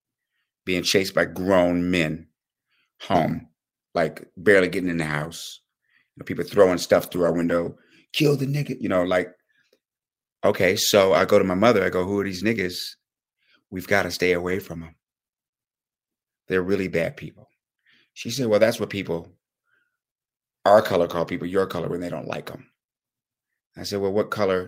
being chased by grown men mm. home, like barely getting in the house, you know, people throwing stuff through our window, kill the nigga, you know, like. Okay, so I go to my mother. I go, "Who are these niggas? We've got to stay away from them. They're really bad people." She said, "Well, that's what people our color call people your color when they don't like them." I said, "Well, what color